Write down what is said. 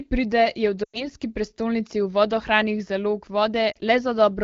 pride, je v dolenjski prestolnici v vodohranih zalog vode le za dobro